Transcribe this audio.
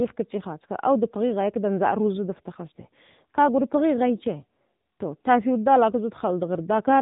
ka ecigha, ka wude da paghi haya ka da njaru da fte hzte paghi haya ci ka gwari paghi haya ci tife wude dalaka za wude haldari dakara